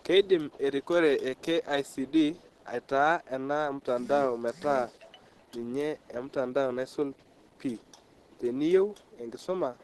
Keidim erikore e KICD aitaa ena mtandao metaa ninye emtandao naisul pii teniyeu enkisuma